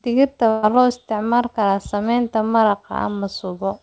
Digirta waxaa loo isticmaali karaa sameynta maraq ama supu.